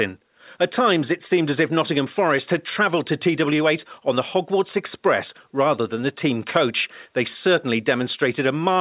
At times, it seemed as if Nottingham Forest had travelled to TW8 on the Hogwarts Express rather than the team coach. They certainly demonstrated a